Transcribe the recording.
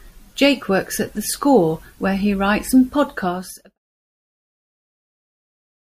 Jake works at The Score where he writes and podcasts about professional sports.